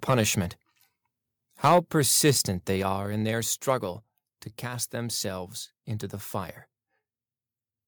punishment. How persistent they are in their struggle to cast themselves into the fire.